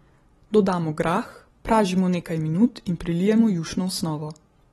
Dodamo grah, pražimo nekaj minut in prilijemo jušno osnovo.